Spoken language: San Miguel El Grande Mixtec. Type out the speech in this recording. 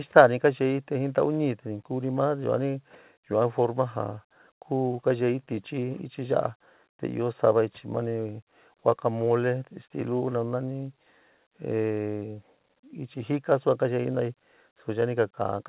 stand kayei jii ñii tau jir tchi nt kunt io noyiu yuu forma jo kuu kayei tchi jir ñii yora te io savoi nani huacamole astuu nanoni nii. jisa sua kayei jenoi, suchi ñii kao jo